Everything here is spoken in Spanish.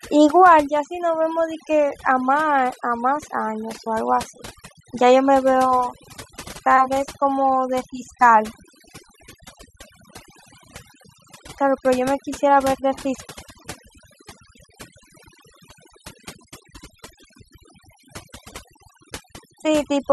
igual, ya si nos vemos de que a más, a más años o algo así, ya yo me veo tal vez como de fiscal. Claro, pero yo me quisiera ver de fiscal. Sí, tipo